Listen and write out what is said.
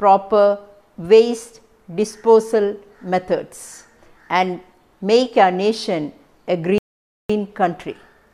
proper waste disposal methods and make our nation a green country.